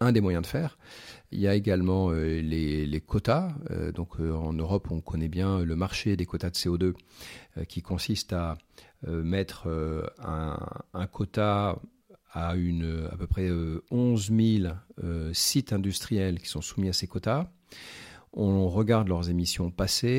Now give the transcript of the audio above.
un des moyens de faire. Il y a également euh, les, quotas. Euh, donc euh, en Europe, on connaît bien le marché des quotas de CO2 qui consiste à mettre un, quota à une, à peu près 11 000 sites industriels qui sont soumis à ces quotas on regarde leurs émissions passées,